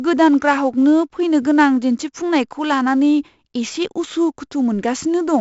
गोदान ग्राहकनो फैनोगोनां दिन्थिफुंनायखौ लानानै एसे उसुखुथु मोनगासिनो दं।